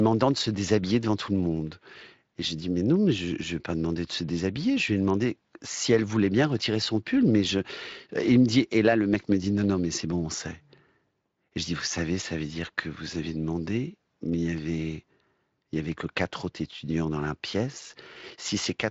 demandant de se déshabiller devant tout le monde. Et j'ai dit mais non, mais je, je vais pas demander de se déshabiller. Je lui demander si elle voulait bien retirer son pull, mais je. Et euh, il me dit et là le mec me dit non non mais c'est bon on sait. Et je dis vous savez ça veut dire que vous avez demandé, mais il y avait il y avait que quatre autres étudiants dans la pièce. Si ces quatre